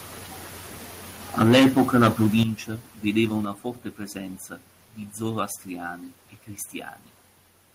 All'epoca la provincia vedeva una forte presenza di zoroastriani e cristiani.